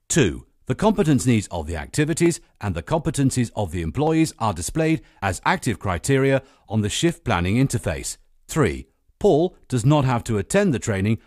2. The competence needs of the activities and the competencies of the employees are displayed as active criteria on the shift planning interface. 3. Paul does not have to attend the training